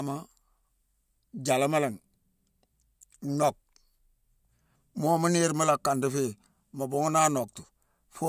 jalama langhi: nock, moo mu niirma mu la kandi fi, mu bhughune a noctu, foo